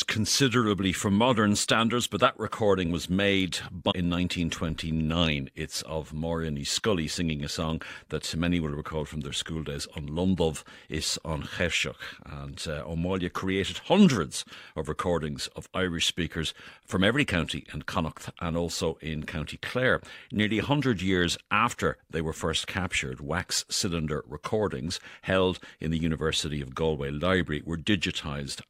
considerably from modern standards, but that recording was made by in 1929. It's of Maureen e. Scully singing a song that many will recall from their school days An Londubh is an Chéirseach. And uh, O'Malley created hundreds of recordings of Irish speakers from every county in Connacht and also in County Clare. Nearly 100 years after they were first captured, wax cylinder recordings held in the University of Galway Library were digitised